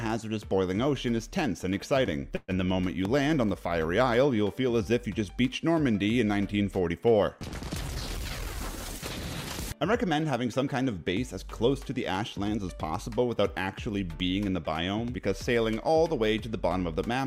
hazardous boiling ocean is tense and exciting. Then the moment you land on the fiery isle, you'll feel as if you just beached Normandy in 1944. I recommend having some kind of base as close to the Ashlands as possible without actually being in the biome, because sailing all the way to the bottom of the map